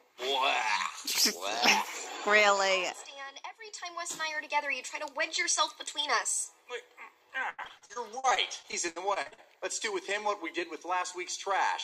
really? Stan, every time Wes and I are together, you try to wedge yourself between us. Wait. Ah, you're right. He's in the way. Let's do with him what we did with last week's trash,